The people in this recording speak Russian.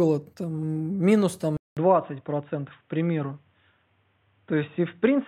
было там, минус там 20 процентов к примеру то есть и в